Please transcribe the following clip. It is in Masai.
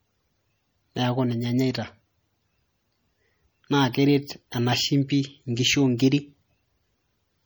neeku ninye enyaita naa keret ena shimbi inkishu onkiri